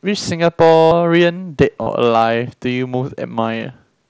which Singaporean dead or alive do you most admire